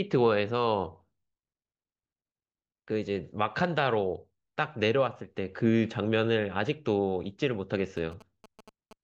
워에서 그 이제 마칸다로 딱 내려왔을 때 그 장면을 아직도 잊지를 못하겠어요.